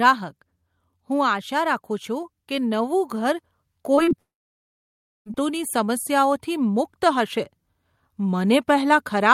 ગ્રાહકઃ "હું આશા રાખું છું કે નવું ઘર કોઈપણ જંતુની સમસ્યાઓથી મુક્ત હશે, મને પહેલાં ખરાબ